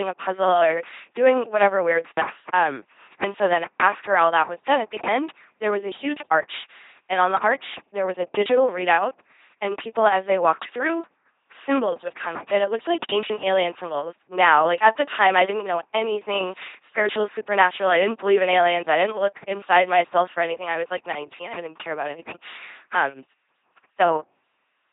a puzzle or doing whatever weird stuff. Um, and so then after all that was done, at the end, there was a huge arch. And on the arch, there was a digital readout. And people, as they walked through, symbols would come up and it looked like ancient alien symbols now like at the time i didn't know anything spiritual supernatural i didn't believe in aliens i didn't look inside myself for anything i was like 19 i didn't care about anything um, so